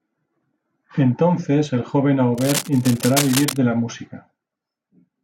Entonces el joven Auber intentará vivir de la música.